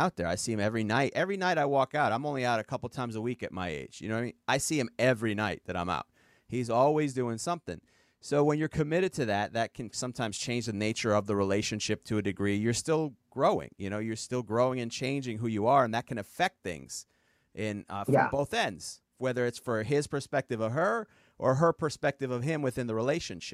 out there i see him every night every night i walk out i'm only out a couple times a week at my age you know what i mean i see him every night that i'm out he's always doing something so when you're committed to that, that can sometimes change the nature of the relationship to a degree. You're still growing, you know, you're still growing and changing who you are, and that can affect things in uh, from yeah. both ends, whether it's for his perspective of her or her perspective of him within the relationship.